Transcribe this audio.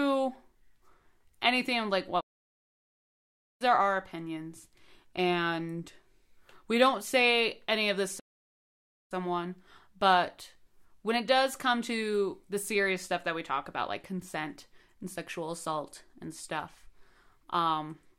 anything like what are our opinions and we don't say any of this someone, but when it does come to the serious stuff that we talk about like consent and sexual assault and stuff, um